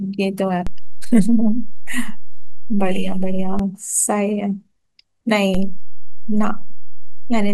ये तो है बढ़िया बढ़िया सही है नहीं ना मैंने